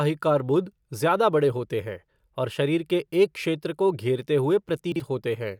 रक्तवाहिकार्बुद ज़्यादा बड़े होते हैं, और शरीर के एक क्षेत्र को घेरते हुए प्रतीत होते हैं।